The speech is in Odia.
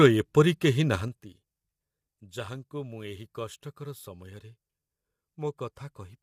ଏପରି କେହି ନାହାନ୍ତି ଯାହାଙ୍କୁ ମୁଁ ଏହି କଷ୍ଟକର ସମୟରେ ମୋ କଥା